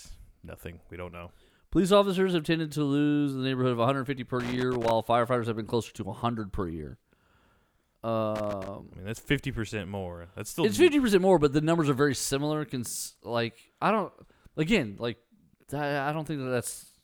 nothing. We don't know. Police officers have tended to lose in the neighborhood of 150 per year, while firefighters have been closer to 100 per year. Um, I mean, that's 50 percent more. That's still it's 50 percent more, but the numbers are very similar. Cons- like I don't again like I, don't think that that's